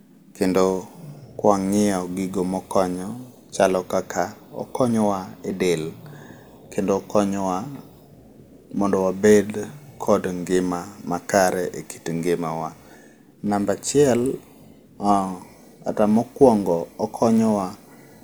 Kendo kwangíyo gigo ma okonyo, chalo kaka, okonyo wa e del, kendo okonyowa mondo wabed kod ngima makare e kit ngimawa. Namba achiel, kata mokwongo, okonyowa